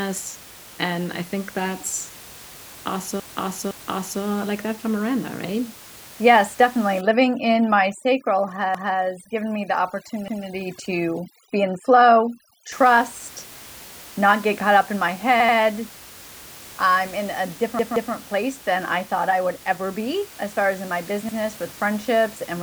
And I think that's also like that for Miranda, right? Yes, definitely. Living in my sacral has given me the opportunity to be in flow, trust, not get caught up in my head. I'm in a different place than I thought I would ever be, as far as in my business, with friendships, and